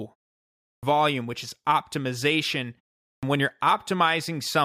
for volume, which is optimization. And when you're optimizing